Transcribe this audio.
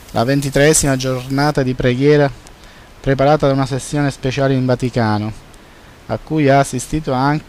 la ventitresima giornata di preghiera preparata da una sessione speciale in Vaticano, a cui ha assistito anche